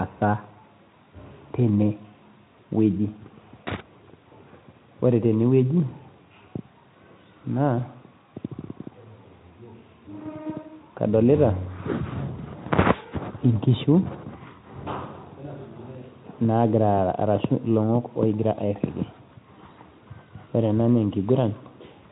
aasa tene wueji ore tene wueji naa kadolita inkishu naagiraa aaraa ore ena naa enkigurana